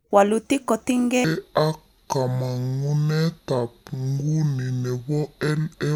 Walutik kotingee ak kamangunetab nguni nebo